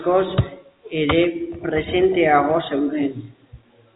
askoz ere presenteago zeuden.